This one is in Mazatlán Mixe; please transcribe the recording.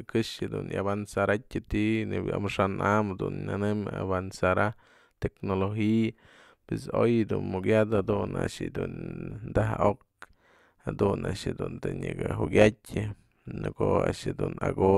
këxë dun iavanzaratën ti'i, nebia amaxa'an am dun nënëm avanzarajpë tecnologia pues oy dun mjukyatëp dun a'ax dun daj ok jadun a'ax dun të nyaka jukiatyë në ko'o a'ax jedun a ko'ots